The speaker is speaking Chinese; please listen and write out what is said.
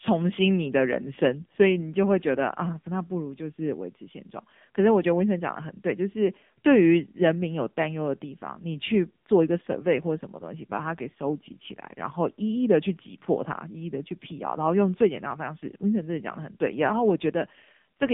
重新你的人生，所以你就会觉得啊，那不如就是维持现状。可是我觉得温森讲的很对，就是对于人民有担忧的地方，你去做一个 survey 或者什么东西，把它给收集起来，然后一一的去挤破它，一一的去辟谣，然后用最简单的方式。温森真的讲的很对。然后我觉得这个